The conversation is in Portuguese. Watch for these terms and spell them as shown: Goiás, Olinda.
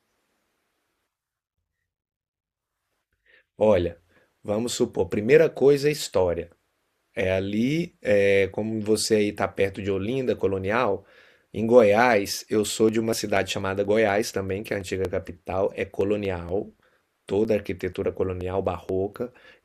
Olha, vamos supor, primeira coisa é história. É ali, é, como você aí está perto de Olinda, colonial, em Goiás, eu sou de uma cidade chamada Goiás também, que é a antiga capital, é colonial, toda a arquitetura colonial barroca,